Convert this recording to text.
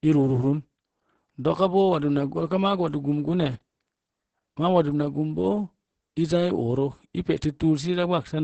i rukukrun dokabo wodub gum gunne amma wodu na gumbo i zaa i oorə ipe'tək tuni sə i zaa ɓaksa